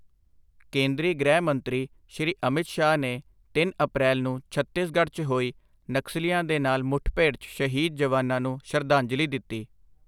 ਕੇਂਦਰੀ ਗ੍ਰਿਹ ਮੰਤਰੀ ਸ਼੍ਰੀ ਅਮਿਤ ਸ਼ਾਹ ਨੇ ਤਿੰਨ ਅਪ੍ਰੈਲ ਨੂੰ ਛੱਤੀਸਗੜ 'ਚ ਹੋਈ ਨਕਸਲੀਆਂ ਦੇ ਨਾਲ ਮੁੱਠਭੇੜ 'ਚ ਸ਼ਹੀਦ ਜਵਾਨਾਂ ਨੂੰ ਸ਼ਰਧਾਂਜਲੀ ਦਿੱਤੀ